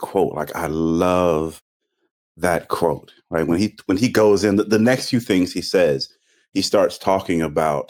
quote. Like I love that quote. Right when he when he goes in, the, the next few things he says, he starts talking about